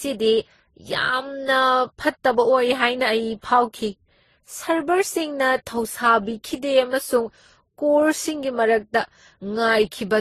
ꯉꯁꯤꯗꯤ ꯌꯥꯝꯅ ꯐꯠꯇꯕ ꯑꯣꯏ ꯍꯥꯏꯅ ꯑꯩ ꯐꯥꯎꯈꯤ꯫ ꯁꯔꯚꯔꯁꯤꯡꯅ ꯊꯧꯁꯥꯕꯤꯈꯤꯗꯦ ꯑꯃꯁꯨꯡ ꯀꯣꯔꯁꯁꯤꯡꯒꯤ ꯃꯔꯛꯇ ꯉꯥꯏꯈꯤꯕ